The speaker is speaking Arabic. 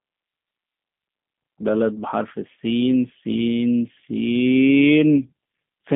بلد بحرف السين سين سين